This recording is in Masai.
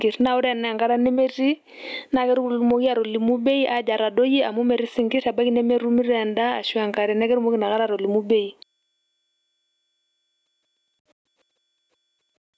naa ore enaa enkata nemetii naa ketumoki aatolimu bei ajo etadoyie amu metii isinkir ebaiki nemetumito endaa ashwaa enkare neku ketumoki inakata aatolimu bei .